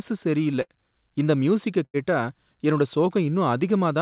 சரியில்ல, இந்த மியூசிக்க கேட்டா என்னோட சோகம் இன்னும் அதிகமா